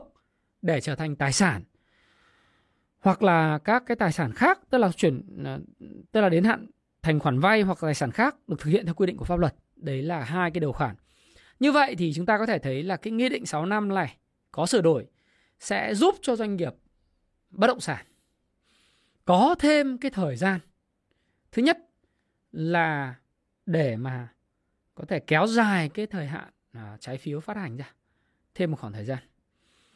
để trở thành tài sản hoặc là các cái tài sản khác tức là chuyển ờ, tức là đến hạn thành khoản vay hoặc tài sản khác được thực hiện theo quy định của pháp luật đấy là hai cái điều khoản như vậy thì chúng ta có thể thấy là cái nghị định 6 năm này có sửa đổi sẽ giúp cho doanh nghiệp bất động sản có thêm cái thời gian thứ nhất là để mà có thể kéo dài cái thời hạn à, trái phiếu phát hành ra thêm một khoảng thời gian.